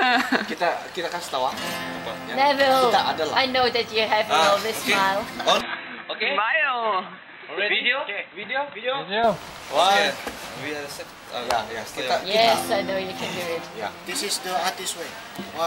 kita kita kasih tahu. Apa? Ah. Ya. Neville. Kita adalah. I know that you have uh, always okay. smile. On. Okay. Smile. Already? Video. Okay. Video. Video. Video. One. Okay. We are set. Uh, yeah, yeah. Kita, kita. Yes, I know you can do it. Yeah. This is the artist way.